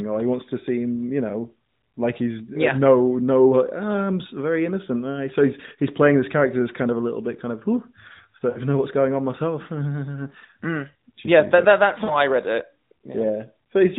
or he wants to seem you know like he's uh, yeah. no no uh, I'm very innocent. Uh, so he's he's playing this character as kind of a little bit kind of who I don't even know what's going on myself. mm. Yeah, that, that, that's I read it. Yeah. yeah. So he's